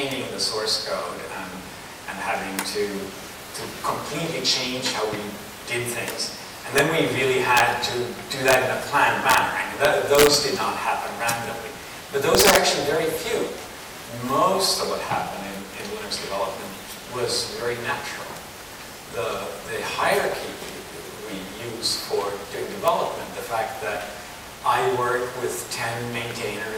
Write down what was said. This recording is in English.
maintaining the source code and, and having to, to completely change how we did things. And then we really had to do that in a planned manner. And those did not happen randomly. But those are actually very few. Most of what happened in, in Linux development was very natural. The, the hierarchy we use for doing development, the fact that I work with 10 maintainers,